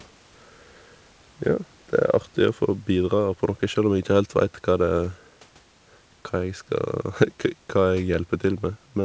Ja, det er artig å få bidra på noe, sjøl om jeg ikke heilt vet hva det hva jeg skal k hva jeg hjelper til med,